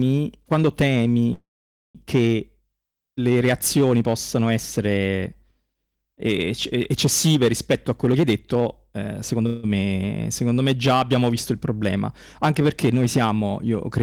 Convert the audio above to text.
quando temi che le reazioni possano essere eccessive rispetto a quello che hai detto, eh, secondo, me, secondo me già abbiamo visto il problema. Anche perché noi siamo, io